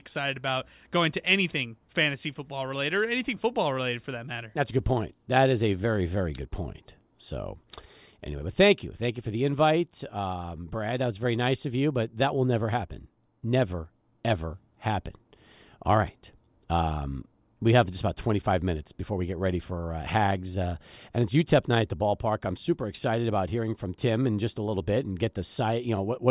excited about going to anything fantasy football related or anything football related for that matter. That's a good point. That is a very very good point. So. Anyway, but thank you. Thank you for the invite. Um, Brad, that was very nice of you, but that will never happen. Never, ever happen. All right. Um, we have just about 25 minutes before we get ready for uh, Hags. Uh, and it's UTEP night at the ballpark. I'm super excited about hearing from Tim in just a little bit and get the site, you know, what, what